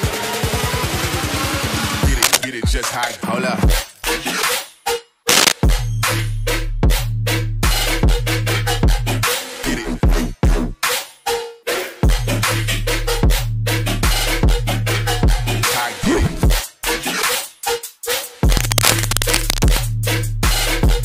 it just high. Hold up.